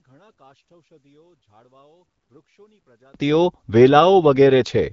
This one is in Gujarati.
ઘણા કાષ્ઠૌષધિઓ, ઝાડવાઓ, વૃક્ષોની પ્રજાતિઓ, વેલાઓ વગેરે છે.